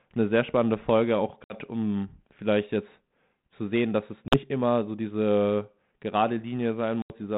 eine sehr spannende Folge, auch gerade um vielleicht jetzt zu sehen, dass es nicht immer so diese gerade Linie sein muss, dieser